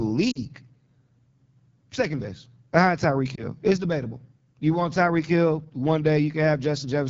league, second best behind Tyreek Hill. It's debatable. You want Tyreek Hill one day, you can have Justin Jefferson.